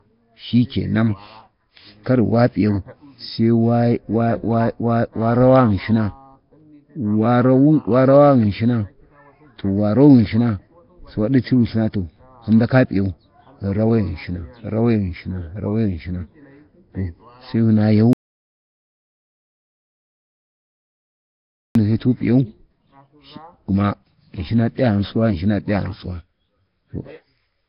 shikenan, kar wa p’iyau Sai wa-wa-wa wa rawa Ghinshina wa rawu wa rawa Ghinshina to wa rau Ghinshina, Sai wa ɗati Wulthina to hyin ndaka p’iyau to rawai Ghinshina rawai Ghinshina, rawai Ghinshina, Sai hyina yawusi, kowini Sai tu p’iyau gma Ghinshina t’ayaghin Suwa, Ghinshina t’ayaghi Suwa.